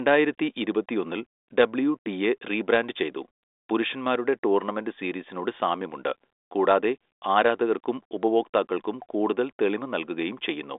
രണ്ടായിരത്തി ഇരുപത്തിയൊന്നിൽ, W T A rebrand ചെയ്തു, പുരുഷന്മാരുടെ ടൂർണമെന്റ് സീരീസിനോട് സാമ്യമുണ്ട്, കൂടാതെ ആരാധകർക്കും ഉപഭോക്താക്കൾക്കും കൂടുതൽ തെളിമ നൽകുകയും ചെയ്യുന്നു.